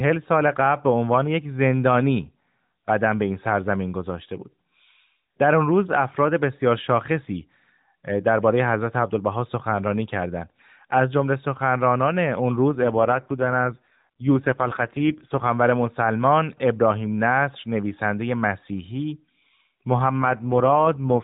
سال قبل به عنوان یک زندانی قدم به این سرزمین گذاشته بود در اون روز افراد بسیار شاخصی درباره حضرت عبدالبها سخنرانی کردند از جمله سخنرانان اون روز عبارت بودن از یوسف الخطیب سخنور مسلمان ابراهیم نصر نویسنده مسیحی محمد مراد